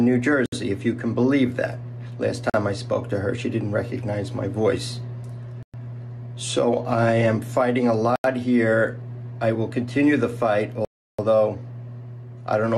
New Jersey, if you can believe that. Last time I spoke to her, she didn't recognize my voice. So I am fighting a lot here. I will continue the fight, although I don't know